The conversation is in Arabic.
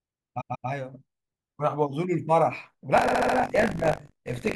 ايوه راح بوظوا له الفرح لا لا يا ابني افتكر